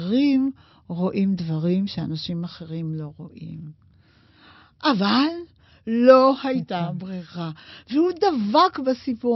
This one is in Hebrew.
משוררים רואים דברים שאנשים אחרים לא רואים. אבל לא הייתה אוקיי. ברירה, והוא דבק בסיפור